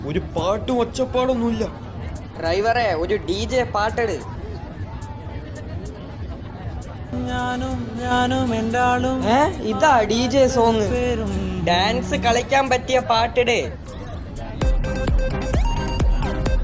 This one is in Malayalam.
ഒരു പാട്ടും ഒച്ചപ്പാടൊന്നുമില്ല ഡ്രൈവറെ ഒരു ഡി ജെ പാട്ടെടു ഞാനും ഞാനും എൻ്റെ ആളും ഇതാ ഡി ജെ സോങ് ഡാൻസ് കളിക്കാൻ പറ്റിയ പാട്ടിടേ